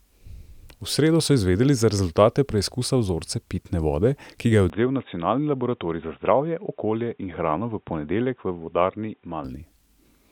V sredo so izvedeli za rezultate preizkusa vzorca pitne vode, ki ga je odvzel Nacionalni laboratorij za zdravje, okolje in hrano v ponedeljek v vodarni Malni.